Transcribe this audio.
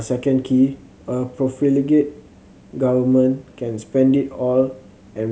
second key a profligate Government can spend it all and